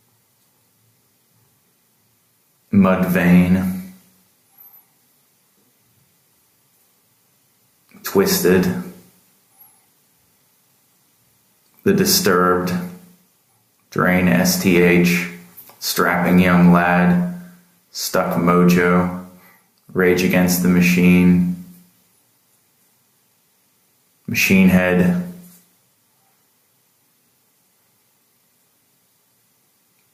Mudvayne, twisted. The Disturbed, Drain STH, Strapping Young Lad, Stuck Mojo, Rage Against the Machine, Machine Head,